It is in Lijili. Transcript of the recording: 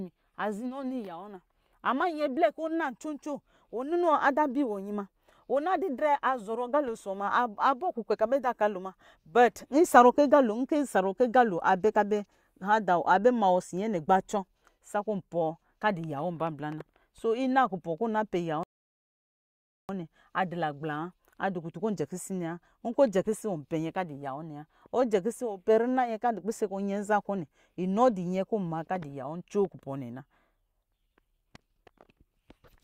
aza inɔ ni yawɔ na ama yɛ blɛ nkɔ ɔna ncoo ncoo ɔwɔ nino ada biwɔ nyi ma a didrɛ azɔrɔ aqa lo olsɔ wɔ ma abɔɔ kukwɛ ka bɛ da ka lo ma but isa lo kɔ aqa lo abɛ kɔ abɛ hada wɔ abɛ ma ɔ ɔsɔ nyɛ nɛ gbacɔ bakɔ ɔ ɔɔ ka di yawɔ nwa blambla na bo ina kupɔ kɔ ɔna pɛ yawɔ ne adu nagbla wa a du kutun kɔ ɔnjɛ kisi nɛ wa nkɔ ɔ jɛka isi ivɔ ɔpɛ nyɛ ka du ya wɔ nɛ wa ɔ jɛ kisi ɔpɛ nyɛ kɔ adu pisɛ kɔ rina wɔ anɔ risi na kɔ nɛ wa inɔ du nyɛ kɔ ɔmaa kɔ adɔ yawɔ ncoo kupɔ nana